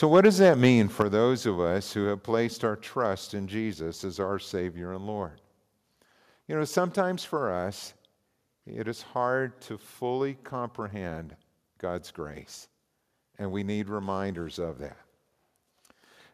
So, what does that mean for those of us who have placed our trust in Jesus as our Savior and Lord? You know, sometimes for us, it is hard to fully comprehend God's grace, and we need reminders of that.